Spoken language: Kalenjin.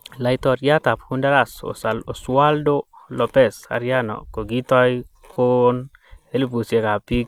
Laitoriat ab Honduras Oswaldo L�pez Arellano kokitai koon elbusiek ab bik